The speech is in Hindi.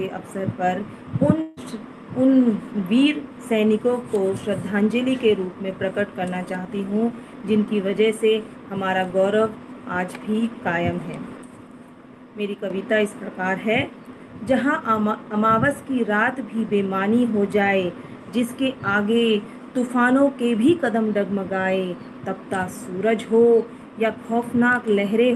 के अवसर पर उन उन वीर सैनिकों को श्रद्धांजलि के रूप में प्रकट करना चाहती हूँ जिनकी वजह से हमारा गौरव आज भी कायम है मेरी कविता इस प्रकार है जहाँ अमावस की रात भी बेमानी हो जाए जिसके आगे तूफानों के भी कदम डगमगाए तपता सूरज हो या खौफनाक लहरें